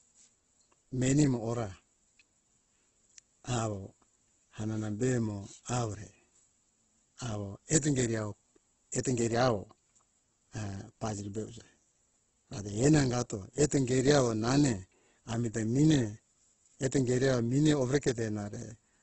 meni mo ora hawo hanana be mo awore awo eto ingeri awo eto ingeri awo err paziri be uja ate enangato eto ingeri awo nane amita mine eto ingere er mine owereketo err nare